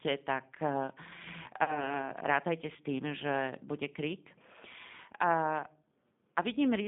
tak uh, rátajte s tým, že bude krík. Uh, a vidím